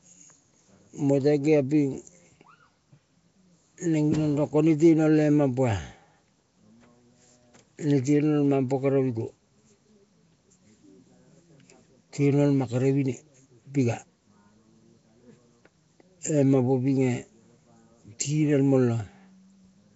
moteng geong ping neng geniong rong ko nete nole mampoa. Nete nol mampo kere miko, te nolma kere mine piga emampo pinge. Tinel mola